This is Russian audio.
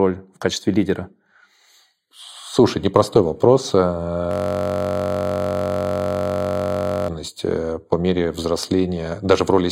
роль в качестве лидера? Слушай, непростой вопрос. Э, осознанность э, по мере взросления, даже в роли